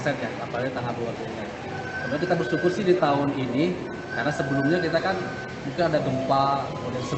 persen ya, apalagi tanggal 25 31 nya. Kemudian kita bersyukur sih di tahun ini, karena sebelumnya kita kan mungkin ada gempa kemudian